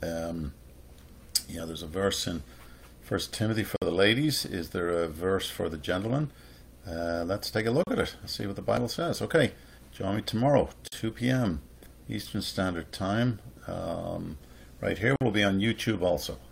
Um, there's a verse in First Timothy for the ladies. Is there a verse for the gentlemen? Uh, let's take a look at it and see what the Bible says. Okay, join me tomorrow, 2 p.m. Eastern Standard Time. Um, right here, we'll be on YouTube also.